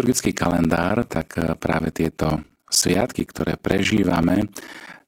liturgický kalendár, tak eh, práve tieto sviatky, ktoré prežívame,